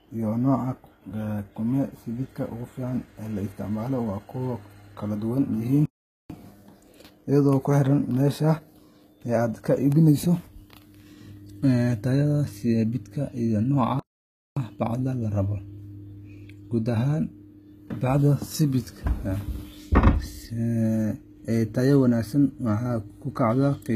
iyo nooca kume siidhka ugu fiican ee la isticmaalo way ku kala duwan yihiin iyadoo ku xiran meesha aad ka iibsaneyso, tayada sibidhka, iyo nooca bacda la rabo. Guud ahaan, bacda sibidhka ee tayada wanaagsan waxay ku kacdaa